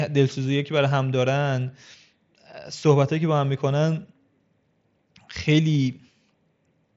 دلسوزی که برای هم دارن صحبت که با هم میکنن خیلی